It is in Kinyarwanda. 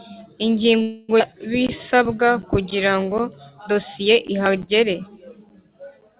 Ingingo Ibisabwa kugira ngo dosiye ihagere